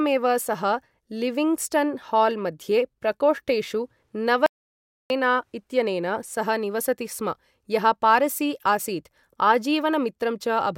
सः Livingstone Hall मध्ये प्रकोष्टेषु नवल भथेना इत्यनेन सह निवसति स्म, यः पारसी आसीत्, आजीवनमित्रं च अभवत्।